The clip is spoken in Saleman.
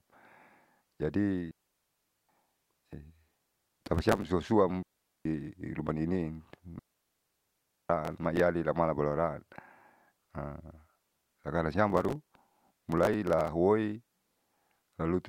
jadi tapasiam suasuamsiloi i rumanine maibalara la maiyali mabalara sakarang siam baru mulaila huoi lalutun